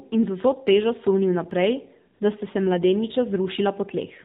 in z vso težo sunil naprej, da sta se mladeniča zrušila po tleh.